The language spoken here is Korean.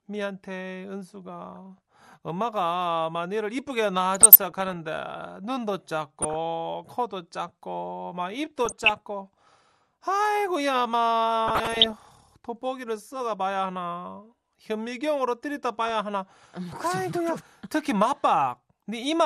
미한테 은수가 엄마가 막 너를 이쁘게 낳아줘 생각하는데 눈도 작고 코도 작고 막 입도 작고 아이고야 마 에휴, 돋보기를 써가 봐야 하나 현미경으로 들이다 봐야 하나 그 아이고야 특히 맛박 네 이마